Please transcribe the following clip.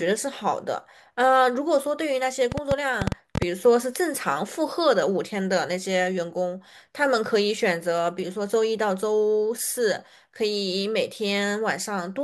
觉得是好的。呃，如果说对于那些工作量，比如说是正常负荷的五天的那些员工，他们可以选择，比如说周一到周四。可以每天晚上多